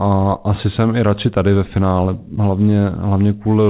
a asi jsem i radši tady ve finále, hlavně, hlavně kvůli